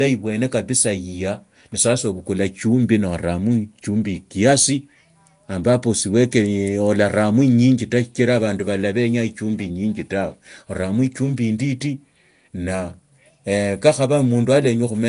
bwene kabisa lia ne sasa obukhulaechumbi noorama echumbi kiasi ambapa oralamo inyinji ta sichira abandu balala baenyaa liohumbi inyinji tawe iramo ichumbi inditi ne kakhaba omundu atenya